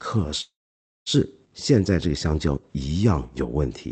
可是现在这个香蕉一样有问题，